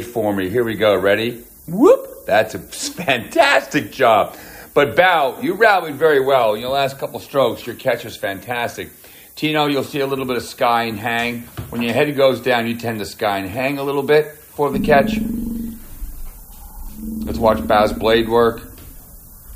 for me, here we go. Ready? Whoop! That's a fantastic job. But bow, you rallied very well. in Your last couple strokes, your catch was fantastic. Tino, you'll see a little bit of sky and hang. When your head goes down, you tend to sky and hang a little bit for the catch. Let's watch Baz blade work.